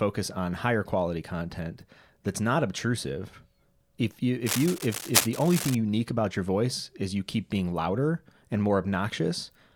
focus on higher quality content that's not obtrusive. If you if you if if the only thing unique about your voice is you keep being louder and more obnoxious,